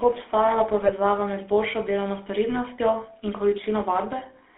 obstaja povezava med boljšo delovno storilnostjo in količino vadbe?